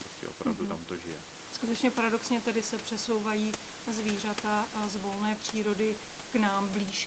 prostě opravdu mm-hmm. tam to žije. Skutečně paradoxně tedy se přesouvají zvířata z volné přírody k nám blíž